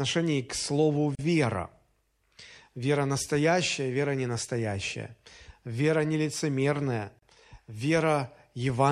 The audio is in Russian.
отношении к слову «вера». Вера настоящая, вера не настоящая. Вера нелицемерная, вера